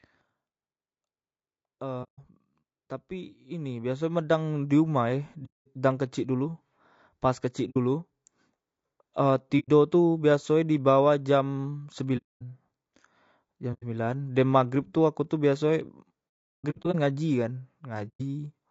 e tapi ini biasoe men dang di uma e di dang kecik dulu pas kecik dulu e tido tu biasoe dibawah jam sembilan jam sembilan dem magrib tu akutu biasoe magrib tukan ngaji kan ngaji